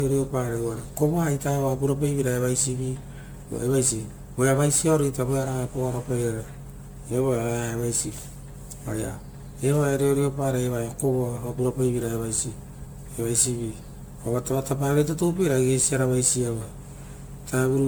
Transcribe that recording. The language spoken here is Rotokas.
reoreo parai kovoa ita evaisi opitaisi, voea vaisiaro, voea evoea pogara pairara evoioa oaia evaisi eava reoreo parai evaiava kovoa oa purapaiveira evaisi, evaisivi ova vatavata para vi toupai veira gesiaravi vaisia, otaevarovuia